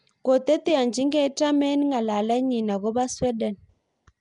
Koteteanchigei Trump eng ng'alalenyi akobo Sweden